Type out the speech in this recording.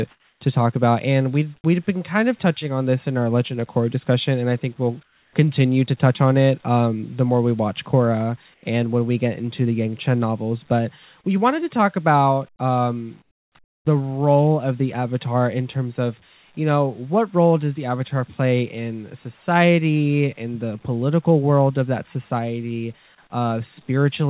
to talk about and we we've been kind of touching on this in our Legend of Korra discussion and I think we'll continue to touch on it um the more we watch Korra and when we get into the Yangchen novels, but we wanted to talk about um the role of the avatar in terms of you know what role does the avatar play in society in the political world of that society uh, spiritually,